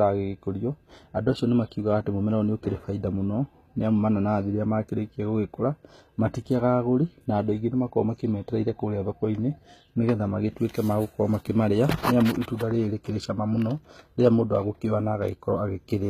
ũragĩgĩkũrio andũ acio nĩmakiugaga atĩ mũmera ũyũ nĩ ũkĩrĩ baida mũno nĩ amu mananathi rĩrĩa makĩrĩkia gũgĩkũra matikiagaga agũri na andũ aingĩ nĩmagĩkoragũo makĩmetereirekũrĩa thokoinĩ nĩgetha magĩtuĩke ma gũkorũo makĩmarĩa nĩ amu itunda rĩrĩ nĩ rĩkĩrĩ cama mũno rĩríĩa mũndũ agũkĩoya na agakorũo agĩkĩrĩrĩa.